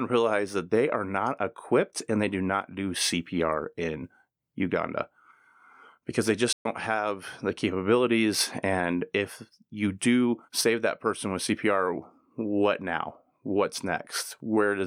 realized that they are not equipped and they do not do CPR in Uganda because they just don't have the capabilities. And if you do save that person with CPR, what now? what's next? Where does